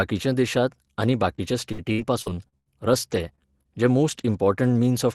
बाकीच्या देशांत, आनी बाकीच्या स्टेटींन पासून, रस्ते, जे मोस्ट इम्पॉर्टंट मीन्स ऑफ